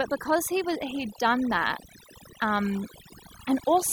But because he was he'd done that, um, and also